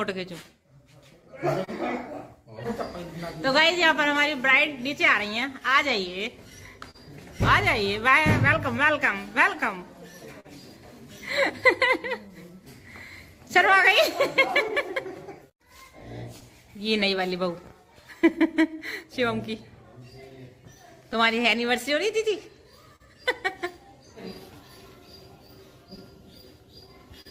photo खींचो तो guys यहाँ पर हमारी ब्राइड नीचे आ रही हैं आ जाइए आ जाइए वेलकम वेलकम वेलकम शर्मा गई ये नई वाली बहू शिवम की तुम्हारी एनिवर्सरी हो रही थी दीदी